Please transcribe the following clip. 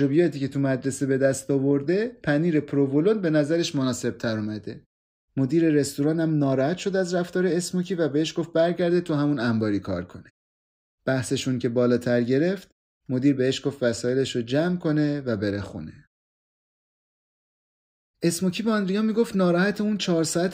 تجربیاتی که تو مدرسه به دست آورده پنیر پروولون به نظرش مناسب تر اومده مدیر رستوران هم ناراحت شد از رفتار اسموکی و بهش گفت برگرده تو همون انباری کار کنه بحثشون که بالاتر گرفت مدیر بهش گفت وسایلش رو جمع کنه و بره خونه اسموکی به آندریا میگفت ناراحت اون چهار ساعت